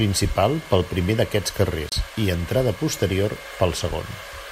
principal pel primer d'aquests carrers i entrada posterior pel segon.